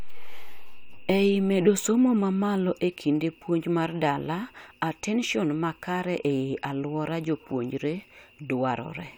eii medo somo mamalo ee kinde puonj mar dala, attention makare ei aluora japuonjre dwarore